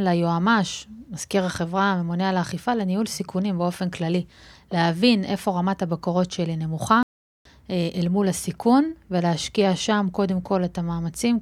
ליועמ"ש, מזכיר החברה, הממונה על האכיפה, לניהול סיכונים באופן כללי. להבין איפה רמת הבקורות שלי נמוכה אה, אל מול הסיכון, ולהשקיע שם קודם כל את המאמצים